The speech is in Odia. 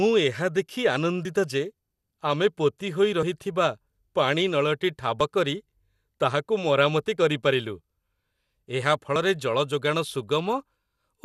ମୁଁ ଏହା ଦେଖି ଆନନ୍ଦିତ ଯେ ଆମେ ପୋତି ହୋଇ ରହିଥିବା ପାଣି ନଳଟି ଠାବ କରି ତାହାକୁ ମରାମତି କରିପାରିଲୁ, ଏହା ଫଳରେ ଜଳ ଯୋଗାଣ ସୁଗମ